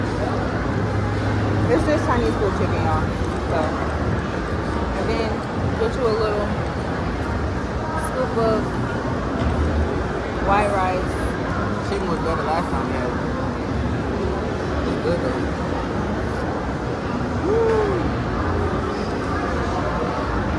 It's just Chinese food chicken, y'all. So, and then get you a little scoop of white rice. Chicken was better last time we it. was good though. Woo.